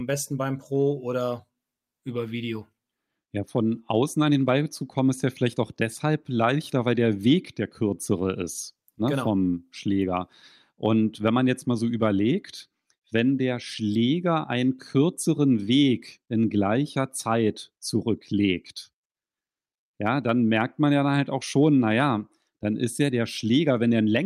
besten beim Pro oder über Video. Ja, von außen an den Ball zu kommen, ist ja vielleicht auch deshalb leichter, weil der Weg der kürzere ist ne, genau. vom Schläger. Und wenn man jetzt mal so überlegt, wenn der Schläger einen kürzeren Weg in gleicher Zeit zurücklegt, ja, dann merkt man ja dann halt auch schon, naja, dann ist ja der Schläger, wenn er einen